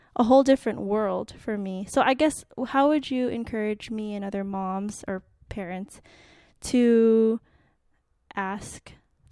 a whole different world for me. So I guess how would you encourage me and other moms or parents to ask